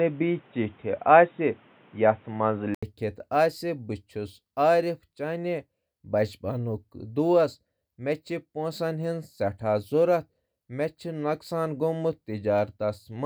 چِٹھۍ سٲنِس دروازس پیٚٹھ واتہِ۔ یَتھ چِٹھہِ منٛز چُھ یہِ لیٚکھنہٕ آمُت زِ بہٕ چُھس عارف، ژٕ چُھ، مےٚ چھےٚ پۄنٛسہٕ ضروٗرت تہٕ مےٚ چھِ واریاہ